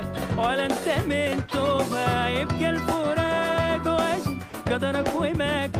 ولا انت من توبة يبقى الفراق كواجب قدرك ومكتوبة